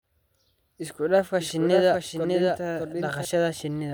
Isku-dhafka Shinnida Kordhinta dhaqashada shinnida.